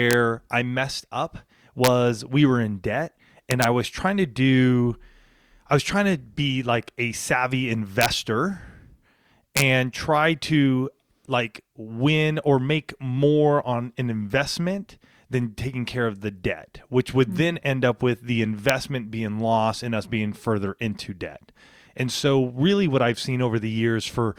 where I messed up was we were in debt and I was trying to do, I was trying to be like a savvy investor and try to like win or make more on an investment than taking care of the debt, which would hmm. then end up with the investment being lost and us being further into debt. And so, really, what I've seen over the years for